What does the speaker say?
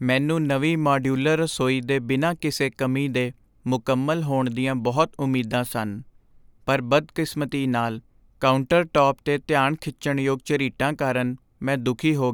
ਮੈਨੂੰ ਨਵੀਂ ਮਾਡਿਊਲਰ ਰਸੋਈ ਦੇ ਬਿਨਾਂ ਕਿਸੇ ਕਮੀ ਦੇ ਮੁਕੰਮਲ ਹੋਣ ਦੀਆਂ ਬਹੁਤ ਉਮੀਦਾਂ ਸਨ, ਪਰ ਬਦਕਿਸਮਤੀ ਨਾਲ, ਕਾਊਂਟਰਟੌਪ 'ਤੇ ਧਿਆਨ ਖਿੱਚਣ ਯੋਗ ਝਰੀਟਾਂ ਕਾਰਨ ਮੈਂ ਦੁਖੀ ਹੋ